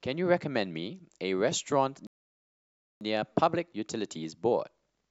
can you recommend me a restaurant near Public Utilities Board